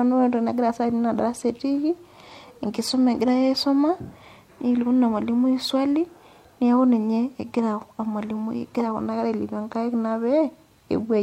nanu ore entoki nagira aasa tene naa darasa etiiki, enkisuma egirai aisuma, nikilikwanu emalimui swali, neeku ninye egira ormalimui egira kuna kera ailepie nkaik naa pee, epuo ai